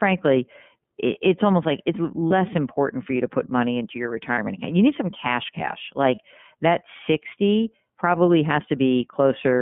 frankly, it's almost like it's less important for you to put money into your retirement account. You need some cash, cash. Like that 60 probably has to be closer,